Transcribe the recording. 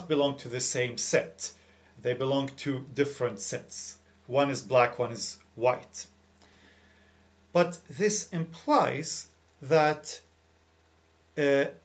belong to the same set. They belong to different sets. One is black, one is white. But this implies that uh,